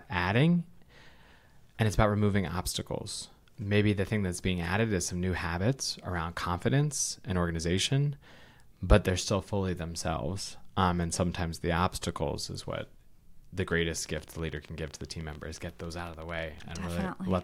adding and it's about removing obstacles maybe the thing that's being added is some new habits around confidence and organization, but they're still fully themselves. Um, and sometimes the obstacles is what the greatest gift the leader can give to the team members get those out of the way and Definitely. really let